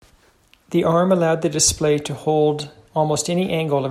The arm allowed the display to hold almost any angle around